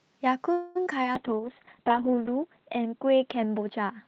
Ya Kun Kaya Toast Bahulu and Kuih Kemboja